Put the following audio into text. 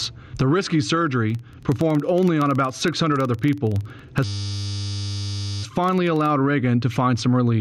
The risky surgery, performed only on about 600 other people, has finally allowed Reagan to find some relief.